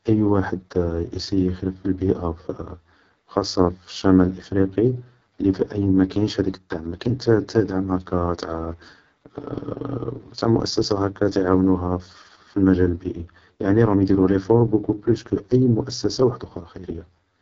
أي واحد ياسييي يخرب في البيئة, في خاصة في الشمال الافريقي لي فاين مكانش هداك الدعم, مكان حتى دعم هاكا تاع تاع مؤسسة هاكا يعاونوها في المجال البيئي, يعني راهم يديرو ليفور كتر من اي مؤسسة خيرية,